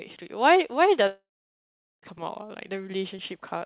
to you why why does come out like the relationship cards